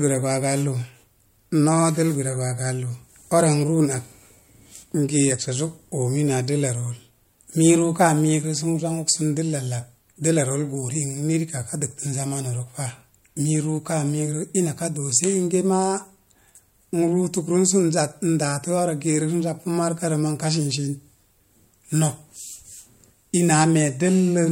gwera gwaagallə. m mpp dəl gwera gwaagallə. O̱ra n ruunak n gee yaksa zok oomi naa dəlla rool. mii ruukaa miikrə sən zan oksən dəllal ak, dəlla rool goo ri'in ni rikak a dəktən zamanurək pa. Mii ruukaa miikrə ina ka doose inge maa n ruutək run sən daatə ara ge'rək sən zappu markarə maa n ka sin sin. Nok ina a me̱e̱ dəllən